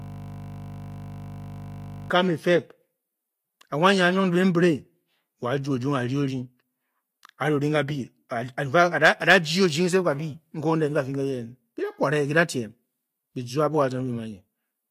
a-kam efeb, Anwa nyi nyi anyung bembire wo a-ju, o-jung a-rdi o-rding-a ri o-jing kabyi a-da jii o-jing sef kabyi nke, oned nke ka fě nke yen, ki daa-kware, kida-tiem, bi zuu abuo ke azong biem